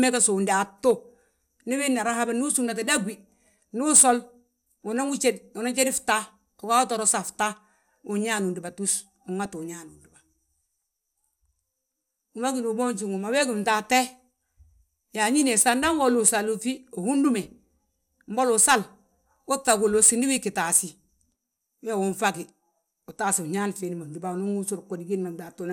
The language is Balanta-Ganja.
ummegesiwi undaatu. Ndi wii nna raa habe, ndu usúmnate dagíwi, ndu usol, unan wi jéd, unan jédi fta, ugawi to ros a fta, wu ñaan undúbatus, win ŋatu uñaane undúba. Wi ma gíni uboonji wi ma, we gí fntaste, anín he san dango uluusi alúŧi, uhúdume, mbolo usal. Uu ŧŧag wiloosi ndi wii ggí taasí, wee wi unŧagi, utaasi fnñaani fiindi ma fndúba, unan wusur ghódi giindi ma gdaatu unan